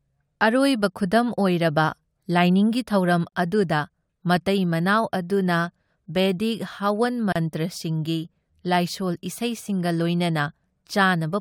ꯑꯔꯣꯏꯕ ꯈꯨꯗꯝ ꯑꯣꯏꯔꯕ ꯂꯥꯏꯅꯤꯡꯒꯤ ꯊꯧꯔꯝ ꯑꯗꯨꯗ, ꯃꯇꯩ ꯃꯅꯥꯎ ꯑꯗꯨꯅ ꯕꯦꯗꯤꯛ ꯍꯋꯟ ꯃꯟꯇ꯭ꯔꯁꯤꯡꯒꯤ ꯂꯥꯏꯁꯣꯜ ꯏꯁꯩꯁꯤꯡꯒ ꯂꯣꯏꯅꯅ ꯆꯥꯅꯕ